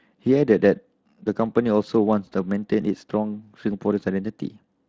he added that the company also wants the maintain its strong Singaporean identity